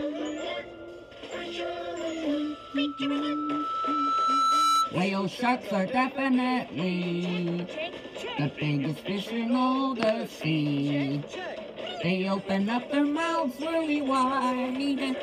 report. Creature report. Creature report. Whale sharks are definitely the biggest fish in all the sea. They open up their mouths really wide